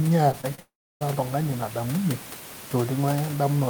kinyial oltungani nadamunyie itokitin we damunoto